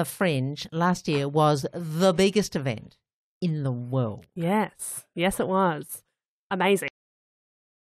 Fringe last year was the biggest event in the world. Yes, yes, it was. Amazing.